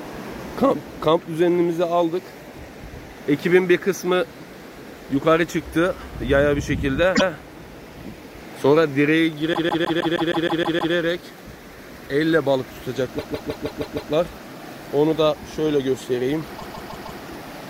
kamp, kamp düzenimizi aldık. Ekibin bir kısmı yukarı çıktı yaya bir şekilde. Sonra direğe girerek elle balık tutacaklar. Onu da şöyle göstereyim.